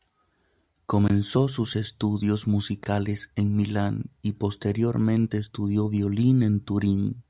Comenzó sus estudios musicales en Milán y posteriormente estudió violín en Turín.